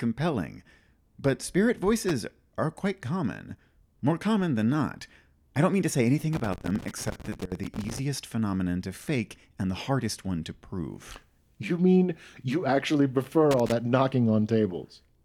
compelling. But spirit voices are quite common, more common than not. I don't mean to say anything about them except that they're the easiest phenomenon to fake and the hardest one to prove. You mean you actually prefer all that knocking on tables?